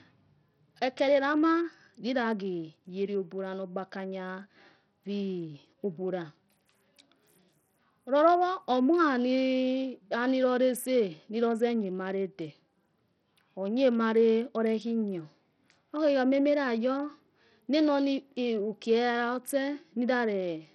eheli erama loyaghi yele obola nor gba akanya obola lolowo awonlolase. niloze knhewmalede okhkow male orekhi khon okhe yomo amaroyo nanu uki ehia tse nire